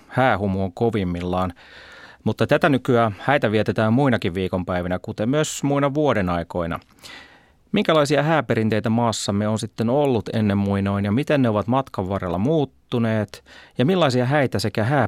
häähumu on kovimmillaan. Mutta tätä nykyään häitä vietetään muinakin viikonpäivinä, kuten myös muina vuoden aikoina. Minkälaisia hääperinteitä maassamme on sitten ollut ennen muinoin ja miten ne ovat matkan varrella muuttuneet ja millaisia häitä sekä